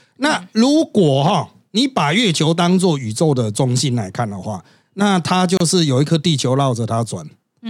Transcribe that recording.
那如果哈，你把月球当做宇宙的中心来看的话，那它就是有一颗地球绕着它转，